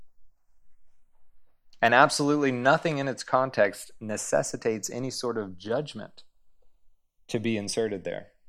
And absolutely nothing in its context necessitates any sort of judgment to be inserted there.